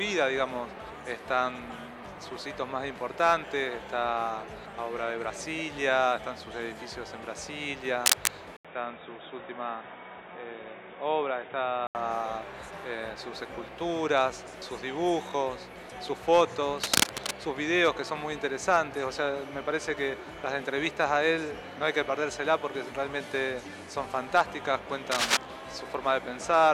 vida, digamos. Están sus hitos más importantes, está la obra de Brasilia, están sus edificios en Brasilia, están sus últimas eh, obras, están eh, sus esculturas, sus dibujos, sus fotos, sus videos que son muy interesantes, o sea, me parece que las entrevistas a él no hay que perdérsela porque realmente son fantásticas, cuentan su forma de pensar,